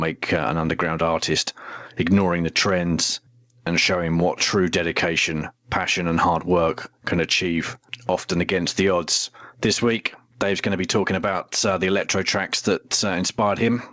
make uh, an underground artist, ignoring the trends and showing what true dedication, passion, and hard work can achieve, often against the odds. This week, Dave's going to be talking about uh, the electro tracks that uh, inspired him,